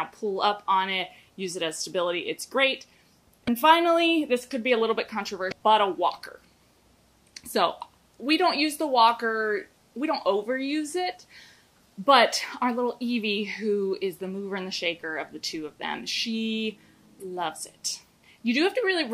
pull up on it, use it as stability. It's great. then finally, this could be a little bit controversial, but a walker. So we don't use the walker, we don't overuse it. But our little Evie, who is the mover and the shaker of the two of them, she loves it. You do have to be really,